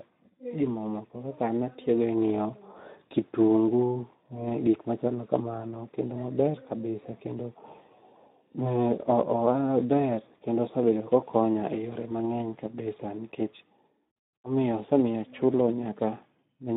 gimamoko kaka an atiyogo e ng'iew ktingu gik machalo kamani kendo maber kabisa. Kendo ohala ber kendo osebedo kokonya e yore mang'eny kabisa. Nikech omiyo osemiyo achulo nyaka ne